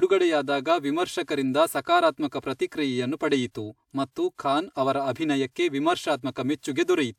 ಬಿಡುಗಡೆಯಾದಾಗ ವಿಮರ್ಶಕರಿಂದ ಸಕಾರಾತ್ಮಕ ಪ್ರತಿಕ್ರಿಯೆಯನ್ನು ಪಡೆಯಿತು, ಮತ್ತು ಖಾನ್ ಅವರ ಅಭಿನಯಕ್ಕೆ ವಿಮರ್ಶಾತ್ಮಕ ಮೆಚ್ಚುಗೆ ದೊರೆಯಿತು.